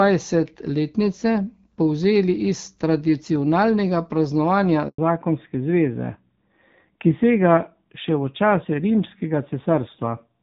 petindvajset letnice povzeli iz tradicionalnega praznovanja zakonske zveze, ki sega še v čase rimskega cesarstva.